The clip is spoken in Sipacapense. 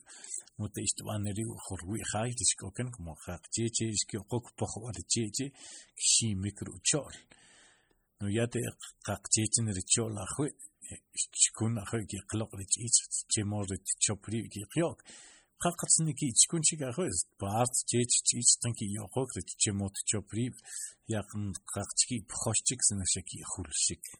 mu te' xtb'aan neri' ju rwi'jaay rech xk 'oken kun qaqche che ri kyo'qook pojb'al ri chee chi' kximik xuk'cho'l n'oj yaa qaqche chri'cho'l ajwi' tchkun ajwi'qloq'ri ch'ch' chemo ri tchop riib' ki'q yo'k qaqatz ni ki'chkun chik ajwi' paart chech ch'ich'tjin ki'yo'qook rech chemo tchop riib'ya qa ki'pjox chik sino xaq ki'julxik.